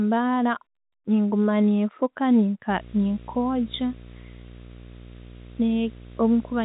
akatambara nenguma nenfuka nenkogya. Obwenkuba